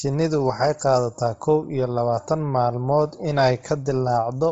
Shinnidu waxay qaadataa kow iyo labaatan maalmood inay ka dillaacdo